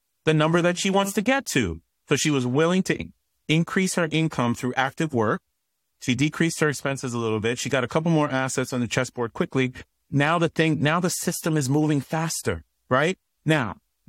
the number that she wants to get to. So she was willing to increase her income through active work. She decreased her expenses a little bit. She got a couple more assets on the chessboard quickly now the thing, now the system is moving faster, right? Now,